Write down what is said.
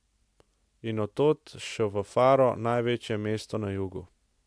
In od tod še v Faro, največje mesto na jugu.